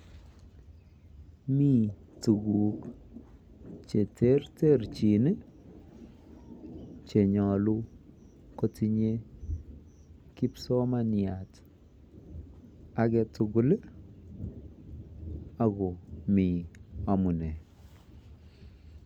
Mi tuguk cheterterchin chenyolu kotinye kipsomaniat age tugul ako mi amune.